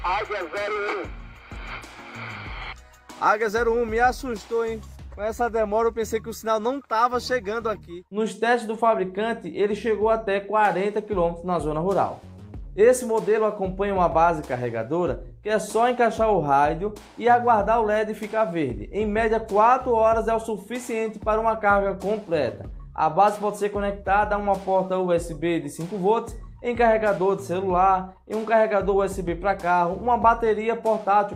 Águia 01. Águia 01, me assustou, hein? Com essa demora, eu pensei que o sinal não estava chegando aqui. Nos testes do fabricante, ele chegou até 40 km na zona rural. Esse modelo acompanha uma base carregadora que é só encaixar o rádio e aguardar o LED ficar verde. Em média, 4 horas é o suficiente para uma carga completa. A base pode ser conectada a uma porta USB de 5V, em carregador de celular, em um carregador USB para carro, uma bateria portátil